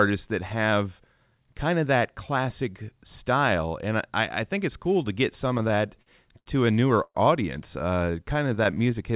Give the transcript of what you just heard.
artists that have kind of that classic style, and I, I think it's cool to get some of that to a newer audience. Uh, kind of that music